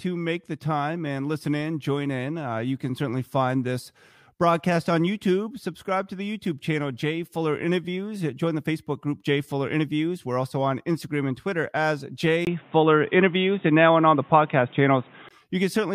to make the time and listen in, join in. Uh, you can certainly find this broadcast on YouTube. Subscribe to the YouTube channel, Jay Fuller Interviews. Join the Facebook group, Jay Fuller Interviews. We're also on Instagram and Twitter as Jay Fuller Interviews. And now and on the podcast channels, you can certainly